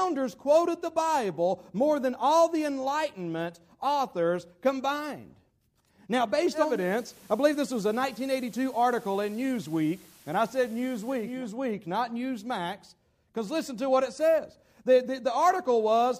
founders quoted the Bible more than all the Enlightenment authors combined. Now, based on this evidence, I believe this was a 1982 article in Newsweek, and I said Newsweek, not Newsmax, because listen to what it says. The, the, the, article was